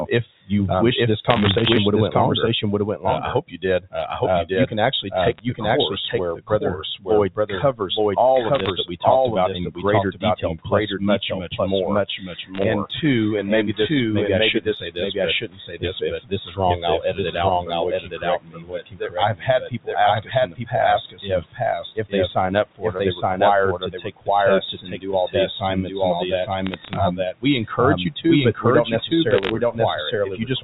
Um, if you wish this conversation would have went longer, uh, I hope you did. Uh, you can actually take the course where Brother Lloyd covers all of this that we talked about in greater detail, plus much, much more. And two, and maybe this, maybe I shouldn't say this, but if if this is wrong, I'll edit it out, and Brother Lloyd can correct me. But there, I've had people ask us in the past if if they sign up for it? Are they required to take the tests and do all the assignments and all that? Um, we encourage you to, but we don't necessarily require it. If you just